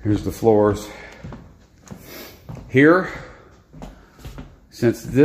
Here's the floors. Here, since this